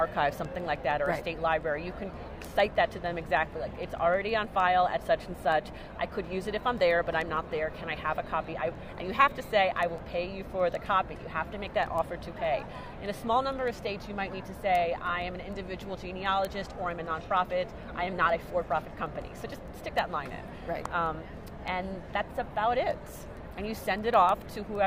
archive, something like that, or right. a state library, you can cite that to them exactly. Like, it's already on file at such and such. I could use it if I'm there, but I'm not there. Can I have a copy? I, and you have to say, I will pay you for the copy. You have to make that offer to pay. In a small number of states, you might need to say, I am an individual genealogist or I'm a non nonprofit. I am not a for-profit company. So just stick that line in. Right. Um, and that's about it. And you send it off to whoever